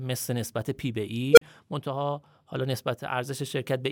مثل نسبت پی به ای منتها حالا نسبت ارزش شرکت به